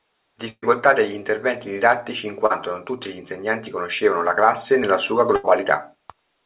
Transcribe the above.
Difficoltà degli interventi didattici in quanto non tutti gli insegnanti conoscevano la classe nella sua globalità.